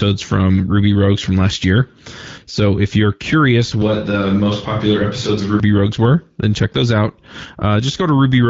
from Ruby Rogues from last year. So if you're curious what the most popular episodes of Ruby Rogues were, then check those out. Uh, just go to